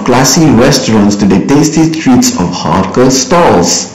classy restaurants to the tasty treats of hawker stalls